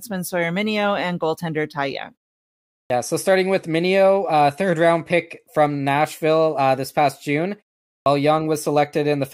Sawyer Mynio and goaltender Ty Young. Yeah, so starting with Minio, uh, third round pick from Nashville uh, this past June, while Young was selected in the